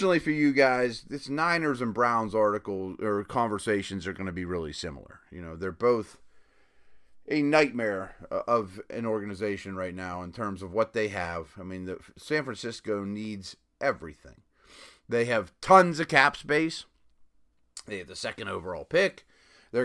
for you guys, this Niners and Browns article or conversations are going to be really similar. You know, they're both a nightmare uh, of an organization right now in terms of what they have. I mean, the, San Francisco needs everything. They have tons of cap space. They have the second overall pick. They're